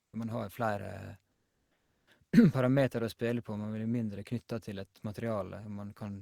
Når man har flere parametere å spille på, man blir mindre knytta til et materiale, man kan